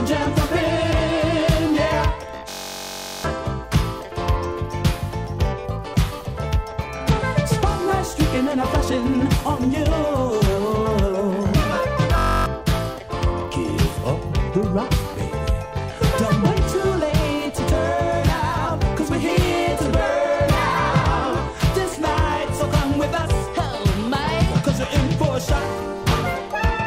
rock.